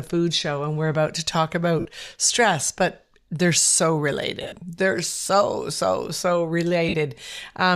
food show and we're about to talk about stress, but they're so related. They're so, so, so related um,